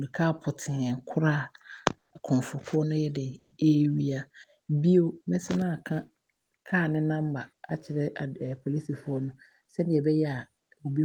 car pɔtee korɔ a krɔmfo korɔ no aayɛden ɛɛwia. Bio, mɛsane aaka car no number aakyerɛ apolisifoɔ no, sɛdeɛ ɛbɛyɛ a, wɔbɛhu.